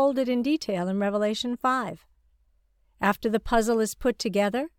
in detail in Revelation 5. After the puzzle is put together,